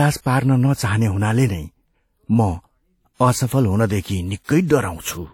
निराश पार्न नचाहने हुनाले नै म असफल हुनदेखि निक्कै डराउँछु।